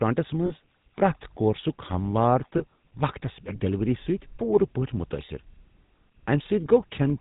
restaurants منٛز پرٛؠتھ کورسک ہموار تہٕ وقتس پؠٹھ ڈلیوری سۭتۍ پوٗرٕ پٲٹھۍ متٲثر، امہ سۭتۍ گوٚو کھین